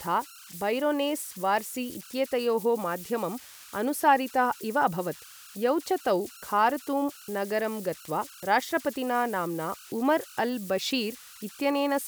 तथा बैरोनेस् वारसी इत्येतयोः माध्यमम् अनुसारिता इव अभवत्, यौ च तौ खारतूम् नगरं गत्वा राष्ट्रपतिना नाम्ना उमर् अल् बशीर् इत्यनेन